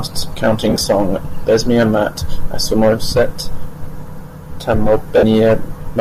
counting song, "besmia mat acosomuset tamobenir